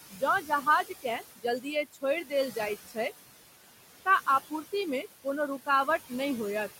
जँ जहाजकेँ जल्दिए छोड़ि देल जाइत छै आपूर्तिमे कोनो रुकावट नहि होयत।